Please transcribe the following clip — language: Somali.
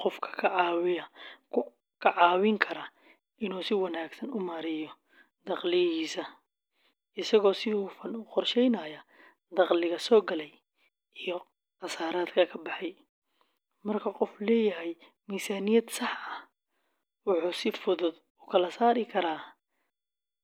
qofka ka caawin kara inuu si wanaagsan u maareeyo dhaqaalihiisa, isagoo si hufan u qorsheynaya dakhliga soo gala iyo kharashaadka ka baxaya. Marka qofku leeyahay miisaaniyad sax ah, wuxuu si fudud u kala saari karaa